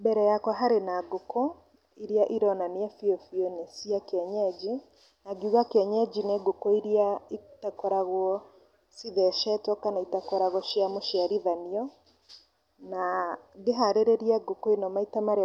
Mbere yakwa harĩ na ngũkũ, iria ironania cio nĩ cĩa kienyeji , na ngiuga kienyeji nĩ ngũkũ iria itakoragwo cithecetwo kana itakoragwo cia mũciarithanio , na ngĩharĩrĩria ngũkũ ĩno maita marĩa